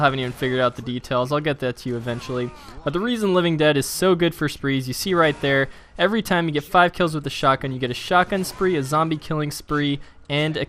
haven't even figured out the details. I'll get that to you eventually. But the reason Living Dead is so good for sprees, you see right there, Every time you get 5 kills with the shotgun, you get a shotgun spree, a zombie killing spree, and a